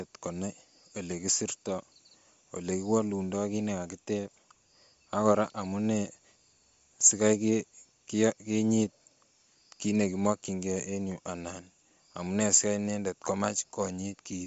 konai olekisirto olekiwolundo kiit nekakiteb ak kora amunee sikai kinyiit kiit nekimokying'e en yuu anan amunee sikaii inendet komach konyiit